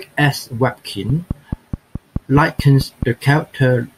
S. Rabkin likens the character